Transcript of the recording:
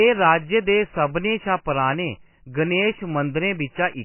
एह्‌‌ राज्य दे सभनें शा पुराने गणेश मंदरें बिच्चा